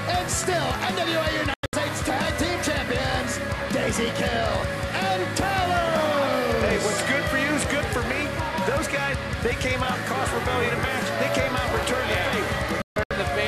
and still NWA United States Tag Team Champions, Daisy Kill and Talos. Hey, what's good for they came out and cost Rebellion a match. They came out and returned the favor. Returning the